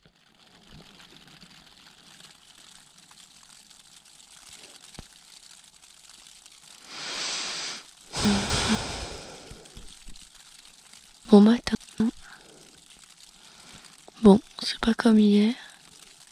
Bon matin. Bon, c'est pas comme hier.